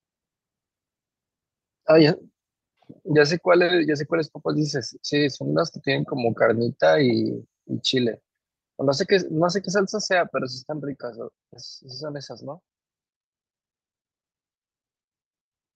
Ah, ya, ya sé cuáles, ya sé cuáles papas dices. Sí, son las que tienen como carnita y, y chile. No sé qué, no sé qué salsa sea, pero sí están ricas. ¿no? Es- sí son esas, ¿no?